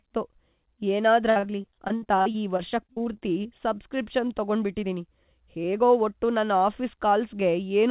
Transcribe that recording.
ಕೆಟ್ದೋ ಏನಾದ್ರಾಗ್ಲಿ ಅಂತ ಈ ವರ್ಷಕ್‌ ಪೂರ್ತಿ ಸಬ್ಸ್‌ಕ್ರಿಪ್ಷನ್‌ ತಗೊಂಡ್ಬಿಟಿದೀನಿ, ಹೇಗೋ ಒಟ್ಟು ನನ್‌ ಆಫೀಸ್‌ ಕಾಲ್ಸ್‌ಗೆ ಏನೂ